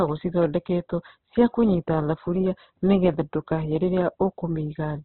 cithondeketwo cia kũnyita thaburia nĩgetha ndũkahĩe rĩrĩa ũkũmĩiga